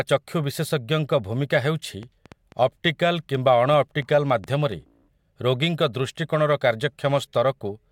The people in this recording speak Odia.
ଚକ୍ଷୁ ବିଶେଷଜ୍ଞଙ୍କ ଭୂମିକା ହେଉଛି ଅପ୍ଟିକାଲ୍ କିମ୍ବା ଅଣଅପ୍ଟିକାଲ୍ ମାଧ୍ୟମରେ ରୋଗୀଙ୍କ ଦୃଷ୍ଟିକୋଣର କାର୍ଯ୍ୟକ୍ଷମ ସ୍ତରକୁ